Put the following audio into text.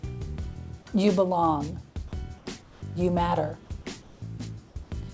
You belong. You matter.